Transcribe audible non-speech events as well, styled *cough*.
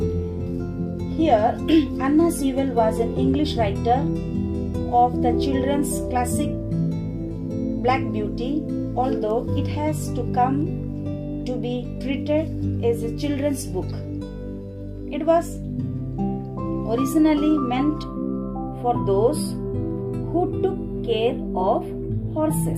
Here, *clears throat* Anna Sewell was an English writer of the children's classic Black Beauty, although it has to come to be treated as a children's book. It was originally meant for those who took care of horses.